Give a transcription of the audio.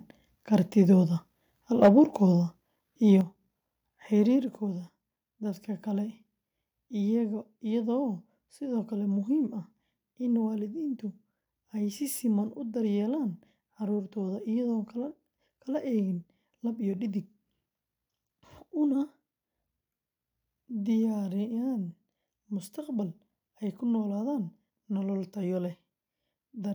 kartidooda, hal-abuurkooda, iyo xiriirkooda dadka kale, iyadoo sidoo kale muhiim ah in waalidiintu ay si siman u daryeelaan carruurtooda iyadoon la kala eegin lab iyo dhadig, una diyaariyaan mustaqbal ay ku noolaadaan nolol tayo leh.